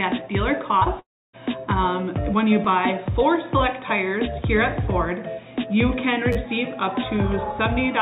at dealer cost. Um, when you buy four select tires here at Ford, you can receive up to